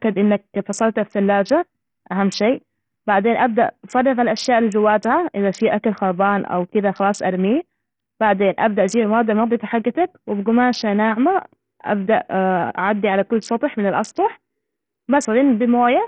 إنك فصلت الثلاجة، أهم شي بعدين أبدأ فرغ الأشياء اللي جواتها، إذا في أكل خربان أو كدا، خلاص أرميه، بعدين أبدأ جيب المواد المنظفة حجتك وبجماشة ناعمة، أبدأ أعدي على كل سطح من الأسطح، بس بعدين بموية،